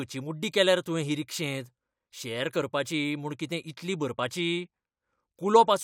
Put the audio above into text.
गचिमुड्डी केल्या रे तुवें ही रिक्षेंत? शॅर करपाची म्हूण कितें इतली भरपाची? कुलो पासून